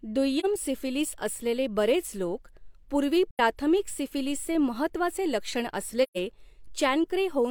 दुय्यम सिफिलीस असलेले बरेच लोक पूर्वी प्राथमिक सिफिलीसचे महत्वाचे लक्षण असलेले चॅनक्रे होऊन